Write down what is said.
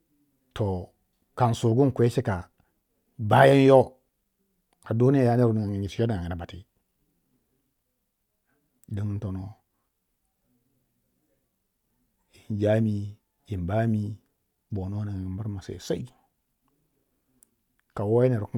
to kansugu in kwe cika bayan yo a duniya ya ner wu ningagin yir ti ningang na bati, dingin tono njami yi mbami bo nuwa ningagin mirma sosai, ka woyi ner wu kange